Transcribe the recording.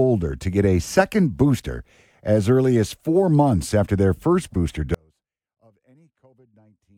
older to get a second booster as early as four months after their first booster dose 19